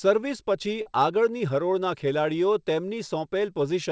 service પછી, આગળની હરોળના ખેલાડીઓ તેમની સોંપેલ પોઝિશનમાં